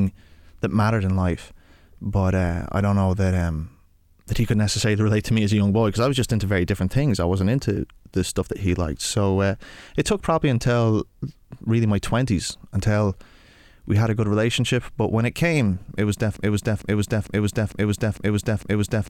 that mattered in life. But uh, I don't know that um, that he could necessarily relate to me as a young boy because I was just into very different things. I wasn't into the stuff that he liked. So uh, it took probably until really my 20s until we had a good relationship. But when it came, it was definitely miss